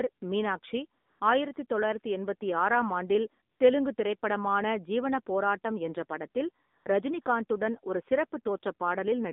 மீனாக்ஷி ஆயிரத்து தொள்ளாயிரத்து எண்பத்தி ஆறாம் ஆண்டில் தெலுங்கு திரைப்படமான ஜீவன போராட்டம் என்ற படத்தில் ரஜினிகாந்துடன் ஒரு சிறப்பு தோற்றப் பாடலில்